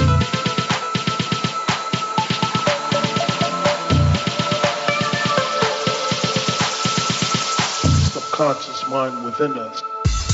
conscious mind within us.